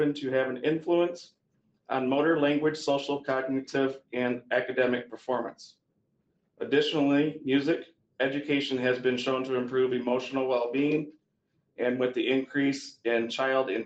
to have an influence on motor language, social, cognitive, and academic performance. Additionally, music education has been shown to improve emotional well-being, and with the increase in child and